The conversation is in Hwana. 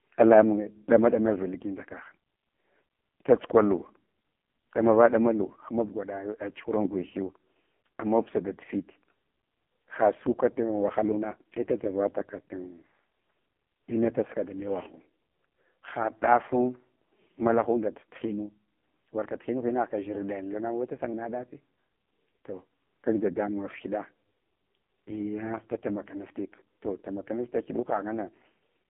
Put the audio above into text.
Alamunye ɗamaɗama vulgi nda kagh tsatsukwa luwa, damava dama lu. Hamb gwaɗa chuhuran gurhiyu. Amawapsa dat fit. Hasukat wahaluna ei taʒavata tin. Inadaʒka damewaghu. Haɗafun malahuna tuhinu. Warka tuhinu hnaghka dʒarɗala ng we tasangana ɗafi. To kag dadamuny afhiɗa. Ina datama kanafti ka. iya to tama kanafti inɗukagh ngana